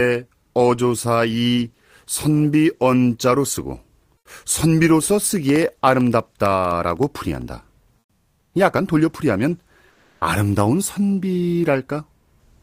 어조사 이 선비 언자로 쓰고 선비로서 쓰기에 아름답다라고 풀이한다. 약간 돌려 풀이하면 아름다운 선비랄까?